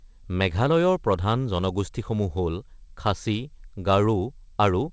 মেঘালয়ৰ প্ৰধান জনগোষ্ঠীসমূহ হ’ল খাচী, গাৰো আৰু